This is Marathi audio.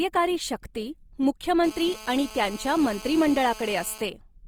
कार्यकारी शक्ती मुख्यमंत्री आणि त्यांच्या मंत्रिमंडळाकडे असते.